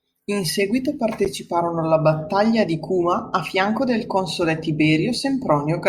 In seguito parteciparono alla battaglia di Cuma a fianco del console Tiberio Sempronio